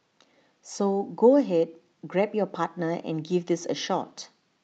so go ahead grab your partner and give these a shot